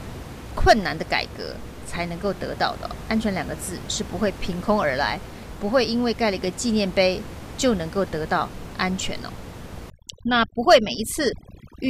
困难的改革才能够得到的。安全两个字是不会凭空而来，不会因为盖了一个纪念碑就能够得到。安全哦，那不会每一次运